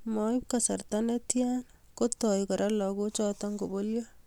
Moib kasarta netia kotoi Kora lagochoto kobolyo